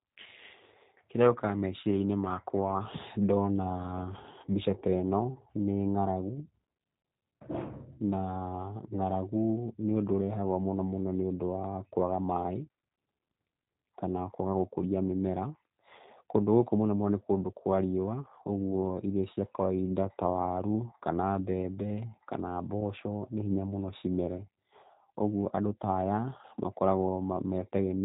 Kĩrĩa gĩũkaga meciria-inĩ makwa ndona mbica ta ĩno nĩ ng'aragu. Na ng'aragu nĩ ũndũ ũrehagwo mũno mũno nĩ ũndũ wa kwaga maaĩ, kana kwaga gũkũria mĩmera. Kũndũ gũkũ mũno mũno nĩ kũndũ kwa riũa ũguo irio cia kawainda ta waru, kana mbembe, kana mboco nĩ hinya mũno cimere. Koguo andũ ta aya makoragwo mategemeire